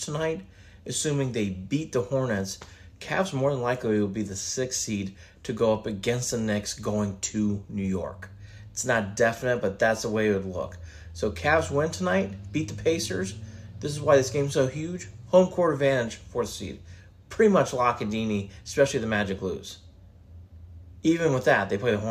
tonight, assuming they beat the Hornets, Cavs more than likely will be the sixth seed to go up against the Knicks going to New York. It's not definite, but that's the way it would look. So Cavs win tonight, beat the Pacers. This is why this game's so huge. Home court advantage, fourth seed. Pretty much Lockadini, especially the Magic lose. Even with that, they play the